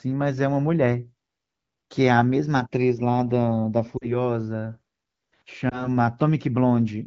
mas é uma mulher, que é a mesma atriz lá da, da Furiosa, chama Atomic Blonde,